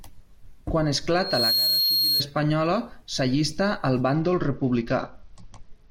Quan esclata la Guerra Civil espanyola s'allista al bàndol republicà.